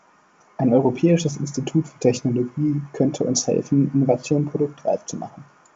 Ein Europäisches Institut für Technologie könnte uns helfen, Innovationen produktreif zu machen.